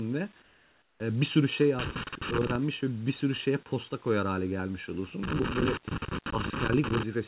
ve e, bir sürü şey artık öğrenmiş ve bir sürü şeye posta koyar hale gelmiş olursun. Bu böyle askerlik vazifesini